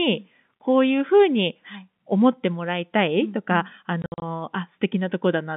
に、こういうふうに、思ってもらいたいとか、うん、あのー、あ、素敵なとこだな